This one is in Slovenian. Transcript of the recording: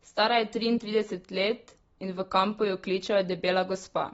Stara je triintrideset let in v kampu jo kličejo Debela gospa.